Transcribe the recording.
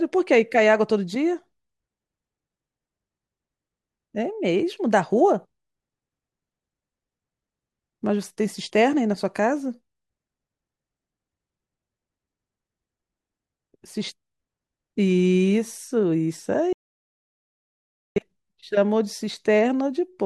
Por quê? Aí cai água todo dia? É mesmo? Da rua? Mas você tem cisterna aí na sua casa? Cis- Isso, isso aí. chamou de cisterna de